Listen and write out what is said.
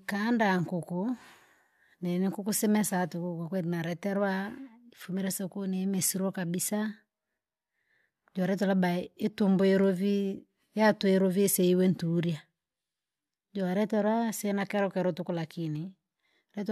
kanda nkuku, nini nkuku semesa tuku kwakweli naleterwa, kumira siuku nimisirya kabisa, joleto labda i- itumbwi yurovii, yatweru vii siwe nturya. Joleterwa sina kelokelo tuku lakini, leto